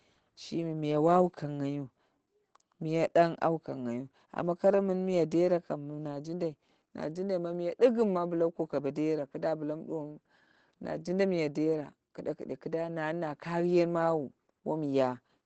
shimi miya wawu kanghai yu, miya ɗang au wawu kanghayu, miya ɗang kanghaiyu, amma kara mini miya dera kam na jindai, na jindai miya diggim bla wu